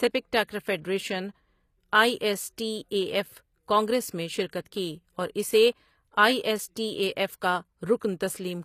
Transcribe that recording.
sepak takraw federation, I S T A F congress میں شرکت کی اور اسےآئی ایس ٹی اے ایف کا رکن تسلیم